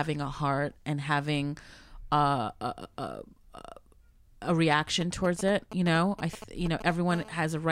having a heart and having uh, a, a, a reaction towards it you know i th- you know everyone has a right